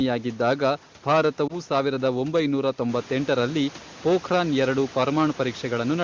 ಪ್ರಧಾನಿಯಾಗಿದ್ದಾಗ, ಭಾರತವು ಸಾವಿರದ ಒಂಬೈನೂರ ತೊಂಬತ್ತೆಂಟರಲ್ಲಿ ಪೋಖ್ರಾನ್ ಎರಡು ಪರಮಾಣು ಪರೀಕ್ಷೆಗಳನ್ನು